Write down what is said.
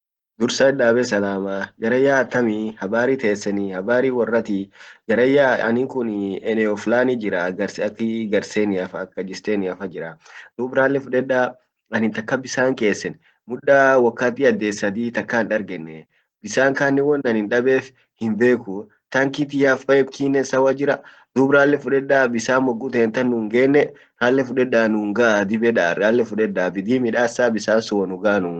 dursa itdabe salamaa, jaranyaa atamii, habari tesenii, habari woratiii, jaranyaa anin kunii eneo fulani jira ,garse akii garseniafa au kajisteniafa jiraa dub rale fuleda anin taka bisan kesen mudaa wakati ades sadii taka hindargenee, bisan kanen waanin